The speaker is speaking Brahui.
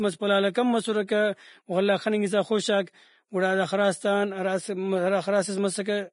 مس پلالاک کم مسرکہ غلہ غاک کننگسا خوشہ غاک گڑا دا خراس تان ہرا اسک ہرا خراس ئس مسکہ